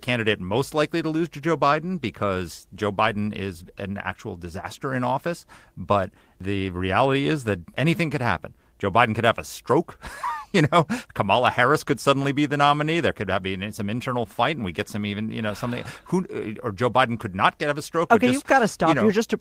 candidate most likely to lose to Joe Biden because Joe Biden is an actual disaster in office. But the reality is that anything could happen. Joe Biden could have a stroke. you know, Kamala Harris could suddenly be the nominee. There could be some internal fight, and we get some even, you know, something. Who uh, or Joe Biden could not get of a stroke. Okay, just, you've got to stop. You know, You're just